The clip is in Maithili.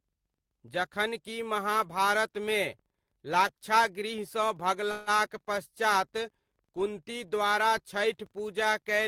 जखनकि महाभारतमे, लाक्षागृहसँ भगलाक पश्चात कुन्ती द्वारा छठि पूजा कयल